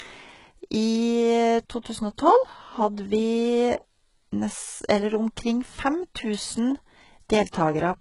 I to tusen og tolv hadde vi nes eller omkring fem tusen deltagere